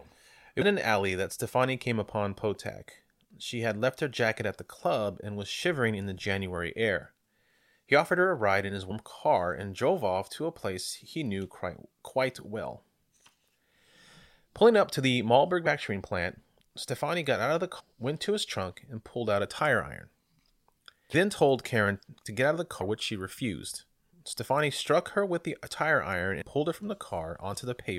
It in an alley that Stephani came upon Potack. She had left her jacket at the club and was shivering in the January air. He offered her a ride in his warm car and drove off to a place he knew quite well. Pulling up to the Malberg manufacturing plant, Stephani got out of the car, went to his trunk, and pulled out a tire iron. then told Karen to get out of the car, which she refused. Stephani struck her with the tire iron and pulled her from the car onto the pavement,